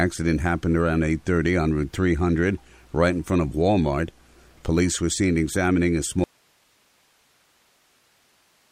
accident happened around 8:30 on Route 300, right in front of Walmart. Police were seen examining a small